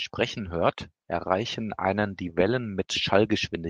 sprechen hört, erreichen einen die Wellen mit Schallgeschwindigkeit.